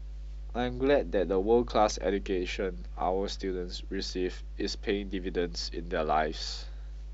I am glad that the world class education our students receive is paying dividends in their lives